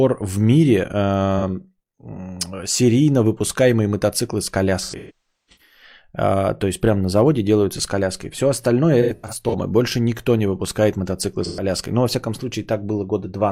пор в мире э, серийно выпускаемые мотоциклы с коляской. А, то есть прямо на заводе делаются с коляской. Все остальное это кастомы. Больше никто не выпускает мотоциклы коляской. Но ну, во всяком случае так было года два